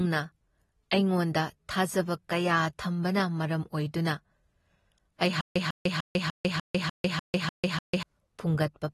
ꯃꯅꯨꯡꯅ ꯑꯩꯉꯣꯟꯗ ꯊꯥꯖꯕ ꯀꯌꯥ ꯊꯝꯕꯅ ꯃꯔꯝ ꯑꯣꯏꯗꯨꯅ ꯑꯩꯍꯥꯛꯀꯤ ꯐꯨꯡꯒꯠꯄ